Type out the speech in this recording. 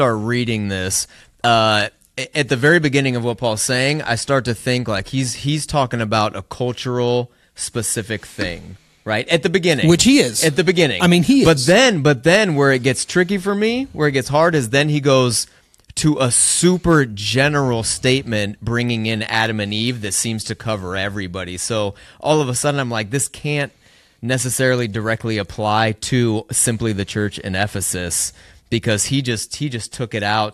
start reading this, uh, at the very beginning of what Paul's saying, I start to think like he's he's talking about a cultural specific thing, right? At the beginning. Which he is. At the beginning. I mean, he But then, but then where it gets tricky for me, where it gets hard is then he goes to a super general statement bringing in Adam and Eve that seems to cover everybody. So all of a sudden I'm like this can't necessarily directly apply to simply the church in Ephesus because he just he just took it out